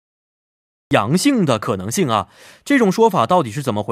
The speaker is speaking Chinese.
阳性的可能性啊，这种说法到底是怎么回